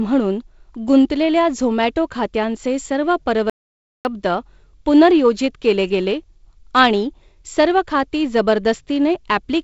म्हणून, गुंतलेल्या झोमॅटो खात्यांचे सर्व परवलीचे शब्द पुनर्योजित केले गेले आणि सर्व खाती जबरदस्तीने